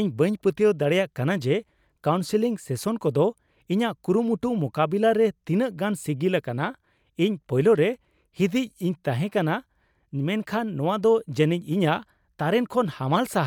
ᱤᱧ ᱵᱟᱹᱧ ᱯᱟᱹᱛᱭᱟᱹᱣ ᱫᱟᱲᱮᱭᱟᱜ ᱠᱟᱱᱟ ᱡᱮ ᱠᱟᱣᱩᱱᱥᱮᱞᱤᱝ ᱥᱮᱥᱚᱱ ᱠᱚᱫᱚ ᱤᱧᱟᱹᱜ ᱠᱩᱨᱩᱢᱩᱴᱩ ᱢᱩᱠᱟᱹᱵᱤᱞᱟᱹ ᱨᱮ ᱛᱤᱱᱟᱹᱜ ᱜᱟᱱ ᱥᱤᱜᱤᱞ ᱟᱠᱟᱱᱟ ᱾ ᱤᱧ ᱯᱳᱭᱞᱳᱨᱮ ᱦᱤᱸᱫᱤᱡ ᱤᱧ ᱛᱟᱷᱮᱸ ᱠᱟᱱᱟ, ᱢᱮᱱᱠᱷᱟᱱ ᱱᱚᱶᱟ ᱫᱚ ᱡᱟᱹᱱᱤᱡ ᱤᱧᱟᱹᱜ ᱛᱟᱨᱮᱱ ᱠᱷᱚᱱ ᱦᱟᱢᱟᱞ ᱥᱟᱦᱟ